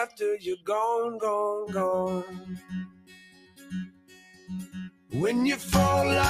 after you're gone, gone, gone. When you fall